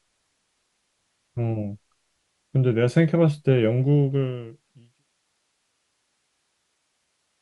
어. 근데 내가 생각해봤을 때 영국을 2주 동안 가도 당연히